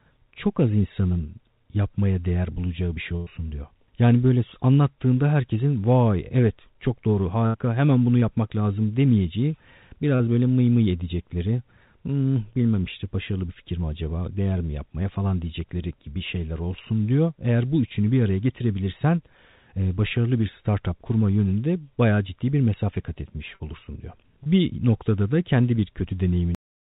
Çok az insanın yapmaya değer bulacağı bir şey olsun diyor. Yani böyle anlattığında herkesin vay evet çok doğru harika hemen bunu yapmak lazım demeyeceği biraz böyle mıy mıy edecekleri hmm, bilmem işte başarılı bir fikir mi acaba değer mi yapmaya falan diyecekleri gibi şeyler olsun diyor. Eğer bu üçünü bir araya getirebilirsen e, başarılı bir startup kurma yönünde bayağı ciddi bir mesafe kat etmiş olursun diyor. Bir noktada da kendi bir kötü deneyiminden